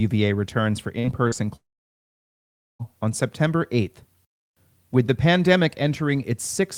UVA returns for in person on September 8th. With the pandemic entering its sixth